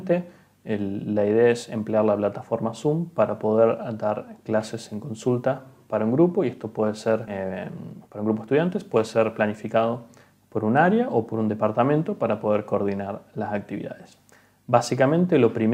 la idea es emplear la plataforma Zoom para poder dar clases en consulta para un grupo y esto puede ser eh, para un grupo de estudiantes, puede ser planificado por un área o por un departamento para poder coordinar las actividades. Básicamente lo primero